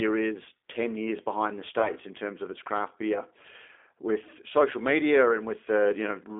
is 10 years behind the states in terms of its craft beer with social media and with the you know